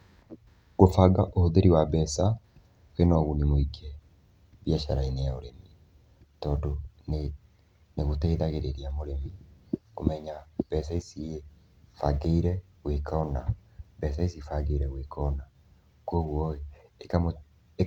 Gũbanga ũhũthĩri wa mbeca kwĩ na ũguni mũingĩ biacara-inĩ ya ũrĩmi, tondũ nĩgũteithagĩrĩria arĩmi kũmenya mbeca ici rĩ bataĩre gwĩka ũna, nacio ici bataĩre gwĩka ũna. Koguo rĩ